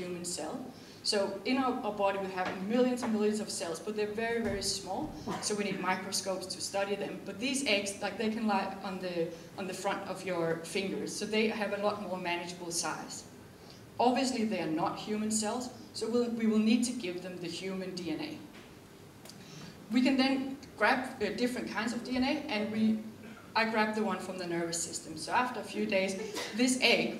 human cell. So in our, our, body we have millions and millions of cells, but they're very, very small. So we need microscopes to study them. But these eggs, like they can lie on the, on the front of your fingers. So they have a lot more manageable size. Obviously they are not human cells, so we'll, we will need to give them the human DNA. We can then grab uh, different kinds of DNA and we I grabbed the one from the nervous system. So after a few days, this egg